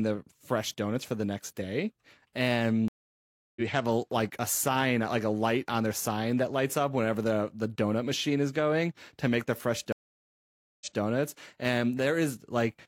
the fresh donuts for the next day. And have a like a sign like a light on their sign that lights up whenever the the donut machine is going to make the fresh donuts and there is like